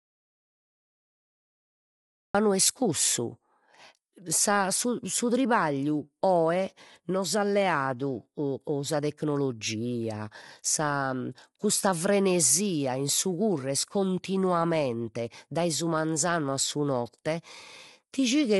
no est cussu, sa su su tribagliu oe nos at leadu u o sa tecnologia sa custa frenesia in su currer continuamente dai su manzanu a su notte chi giughet